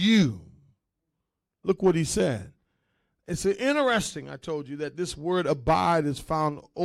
you. Look what he said. It's interesting, I told you, that this word abide is found